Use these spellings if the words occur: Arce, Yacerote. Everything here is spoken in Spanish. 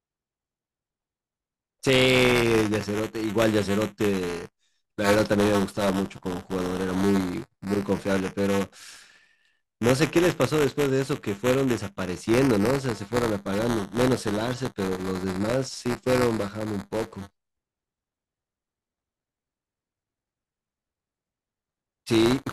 Sí, Yacerote, igual Yacerote, la verdad también me gustaba mucho como jugador, era muy, muy confiable, pero no sé qué les pasó después de eso, que fueron desapareciendo, ¿no? O sea, se fueron apagando, menos el Arce, pero los demás sí fueron bajando un poco. Sí,